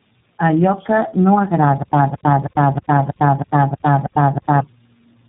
Allò que no agrada